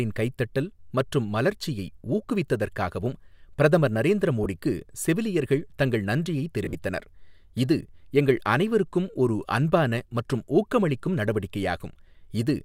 கைதட்டல் மற்றும் மலர்ச்சியை ஊக்குவித்ததற்காகவும் பிரதமர் நரேந்திர மோடிக்கு செவிலியர்கள் தங்கள் நன்றியைதெரிவித்தனர், இது எங்கள் அனைவருக்கும் ஒரு அன்பான மற்றும் ஊக்கமளிக்கும் நடவடிக்கையாகும், இது